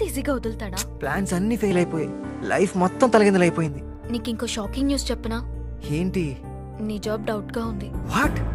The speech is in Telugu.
ఈజీగా వదులుతాడా ప్లాన్స్ అన్ని ఫెయిల్ అయిపోయాయి లైఫ్ మొత్తం తలగిందలైపోయింది నీకింకో షాకింగ్ న్యూస్ చెప్పనా ఏంటి నీ జాబ్ డౌట్ గా ఉంది వాట్